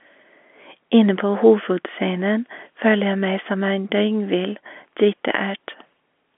- Inne på Hovudscenen føler jeg meg som en døgnvill, drita ert.